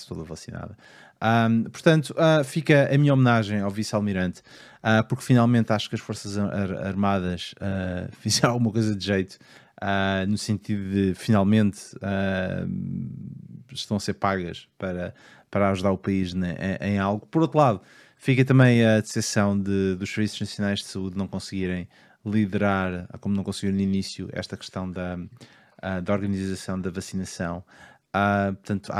toda vacinada. Um, portanto, uh, fica a minha homenagem ao vice-almirante, uh, porque finalmente acho que as Forças Ar Armadas uh, fizeram alguma coisa de jeito, no sentido de finalmente estão a ser pagas para, para ajudar o país né, em, em, algo. Por outro lado, fica também a decepção de, dos serviços nacionais de saúde não conseguirem liderar, ah, como não conseguiu no início, esta questão da, ah, da organização da vacinação. Uh, portanto,